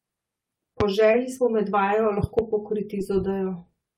Po želji smo med vajo lahko pokriti z odejo.